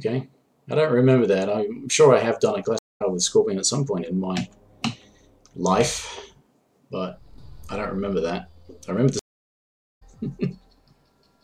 Okay. I don't remember that. I'm sure I have done a classic title with Scorpion at some point in my life, but I don't remember that. I remember the